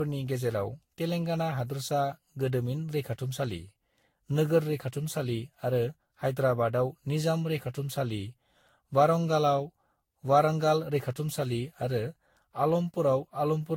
गेजेराव तेलेंगाना हादोरसा गोदोमिन रैखाथुमसालि, नोगोर रैखाथुमसालि आरो हायद्राबादाव निजाम रैखाथुमसालि, वारंगालाव वारंगाल रैखाथुमसालि आरो आलमपुराव आलमपुर